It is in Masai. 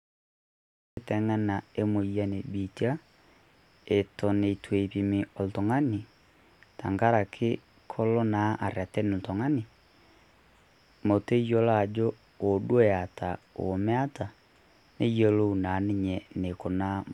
nedupoto enkiteng'ena emoyian ebiitia eton eitu eipimi oltungani tenkaraki koloo naa areren oltungani metayiolo ajoo woo duoo etaa ometaa neyiolou naa ninye enikunaa